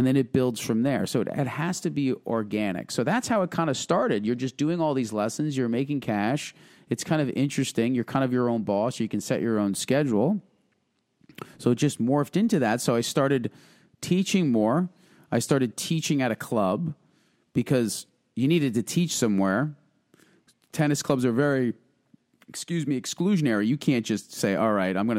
then it builds from there. So it, it has to be organic. So that's how it kind of started. You're just doing all these lessons, you're making cash. It's kind of interesting. You're kind of your own boss, you can set your own schedule. So it just morphed into that. So I started teaching more. I started teaching at a club because you needed to teach somewhere. Tennis clubs are very, excuse me, exclusionary. You can't just say, all right, I'm going to